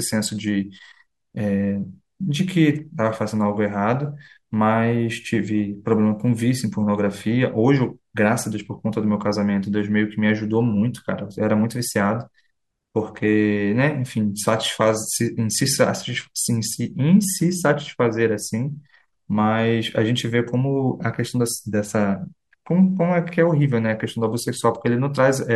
senso de, de que estava fazendo algo errado, mas tive problema com vício em pornografia. Hoje, eu, graças a Deus, por conta do meu casamento, Deus meio que me ajudou muito, cara. Eu era muito viciado. porque, né, enfim, satisfaz se- em se, satis- em se, em se satisfazer assim, mas a gente vê como a questão das- dessa, como, como é que é horrível, né, a questão do abuso sexual, porque ele não traz eh,